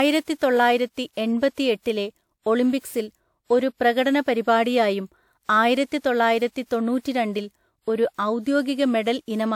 ആയിരത്തിത്തൊള്ളായിരത്തിഎൺപത്തിഎട്ടിലെ ഒളിമ്പിക്സിൽ ഒരു പ്രകടന പരിപാടിയായും ആയിരത്തിതൊള്ളായിരത്തിത്തൊണ്ണൂറ്റിരണ്ടിൽ ഒരു ഔദ്യോഗിക മെഡൽ